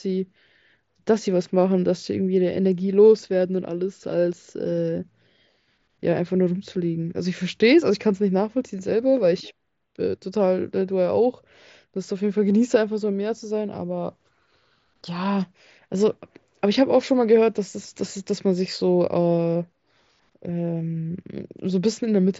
sie, dass sie was machen, dass sie irgendwie ihre Energie loswerden und alles, als, äh, Ja, einfach nur rumzuliegen. Also ich verstehe es, also ich kann es nicht nachvollziehen selber, weil ich äh, total, äh, du ja auch, das auf jeden Fall genieße einfach so im Meer zu sein, aber ja, also, aber ich habe auch schon mal gehört, dass das, dass, es- dass man sich so, äh, ähm, so ein bisschen in der Mitte